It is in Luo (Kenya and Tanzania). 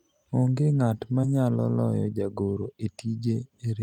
onge ng'at manyalo loyo jagoro e tije e